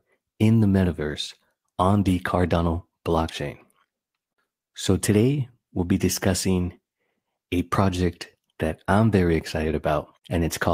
in the metaverse on the Cardano blockchain. So today we'll be discussing a project that I'm very excited about, and it's